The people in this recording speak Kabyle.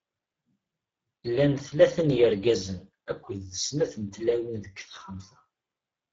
Llan tlata n yirgazen akked d snat n tlawin deg texxamt-a.